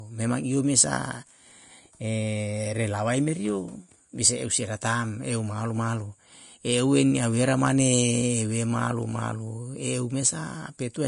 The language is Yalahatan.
memang iyo mesa relawai merio bisa eusia ratam eu malo malo, euwe nia wera mane heuwe malo malo eu mesa petua